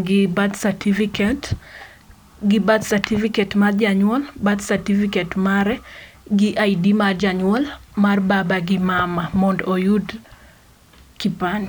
gi birth certificate, gi birth certificate mar janyuol, birth certificate mare gi ID mar janyuol, mar baba gi mama mondo oyud kipande